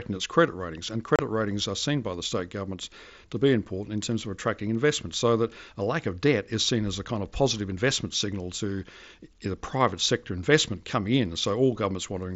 its credit ratings. And credit ratings are seen by the state governments to be important in terms of attracting investment. So that a lack of debt is seen as a kind of positive investment signal to the private sector investment coming in. So all governments want to